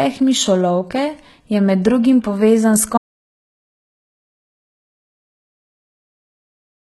Mišolovke je med drugim povezan s